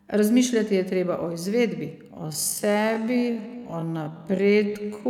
Razmišljati je treba o izvedbi, o sebi, o napredku,